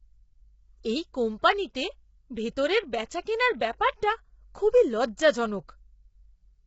এই কোম্পানিতে ভেতরের বেচাকেনার ব্যাপারটা খুবই লজ্জাজনক।